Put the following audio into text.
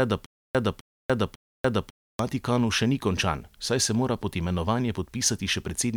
Vatikanu še ni končan, saj se mora pod imenovanje podpisati še predsednik